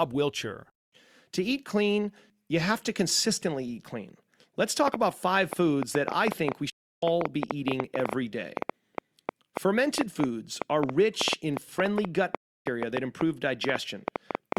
Wilcher. To eat clean, you have to consistently eat clean. Let's talk about five foods that I think we all be eating every day. Fermented foods are rich in friendly gut bacteria that improve digestion,